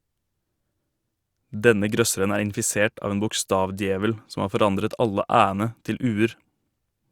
Denne grøsseren er infisert av en bokstavdjevel som har forandret alle "æ"-ene til "u"-er.